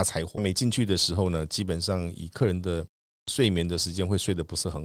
柴火。没进去的时候呢，基本上以客人的睡眠的时间会睡得不是很